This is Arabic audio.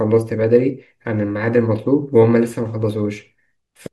وخلصت بدري عن الميعاد المطلوب وهم لسه ما خلصوش فبتلاقي